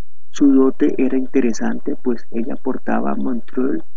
Su dote era interesante pues ella aportaba Montreuil